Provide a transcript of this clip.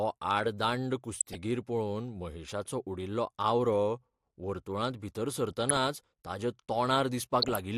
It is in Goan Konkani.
तो आडदांड कुस्तीगीर पळोवन महेशाचो उडिल्लो आवरो, वर्तुळांत भितर सरतनाच ताच्या तोंडार दिसपाक लागिल्लो.